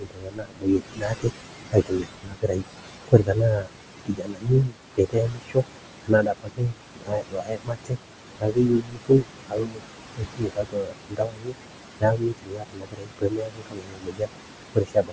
teneshor ngotenye nkerai awen ale ashorchor ewen era kinyi, naaku kore abaki echor ngotenye naa kejingaro ninye o kerai enye . Kore ina nachor nkera enye naa kesham nkerai amu kore sesen le nkerai keyeu ninye neitaasi neitomoki nchorota ake iyie amu keewen